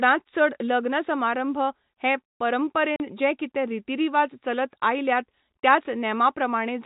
चडांत चड लग्न सभारंभ हे परंपरेन जे कितें रिती रिवाज चलत आयल्यात त्याच नेमा प्रमाणें